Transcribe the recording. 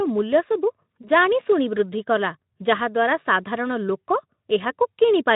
ମୂଲ୍ୟସବୁ ଜାଣିଶୁଣି ବୃଦ୍ଧି କଲା, ଯାହା ଦ୍ୱାରା ସାଧାରଣ ଲୋକ ଏହାକୁ କିଣି